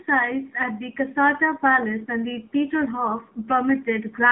sites at Caserta Palace and Peterhof permitted grand